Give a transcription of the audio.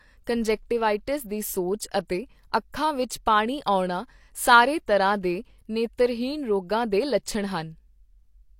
Conjunctiva ਦੀ ਸੋਜ ਅਤੇ ਅੱਖਾਂ ਵਿੱਚ ਪਾਣੀ ਆਉਣਾ ਸਾਰੇ ਤਰ੍ਹਾਂ ਦੇ ਨੇਤਰਹੀਣ ਰੋਗਾਂ ਦੇ ਲੱਛਣ ਹਨ।